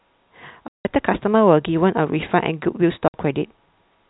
affected customers were given a refund and goodwill store credit